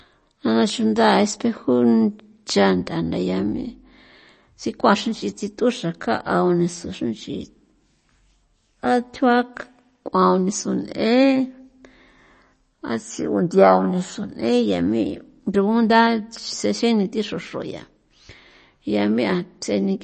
Ja na xunda espeju cha nth'a nda ya me chikua xin nch'i tsituxra kao'a nisu xi nch'i a th'ua k'uan o nisu n'en a sigun nth'ia nisu n'en ya me rugunda tsexin nithi xru xro ya me'a tsjeni